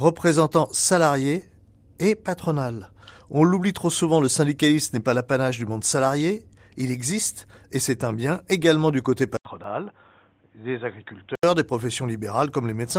représentants salariés et patronales. On l'oublie trop souvent, le syndicalisme n'est pas l'apanage du monde salarié, il existe, et c'est un bien également du côté patronal, des agriculteurs, des professions libérales comme les médecins